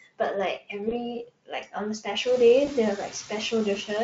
but like every like on the special days they have special dishes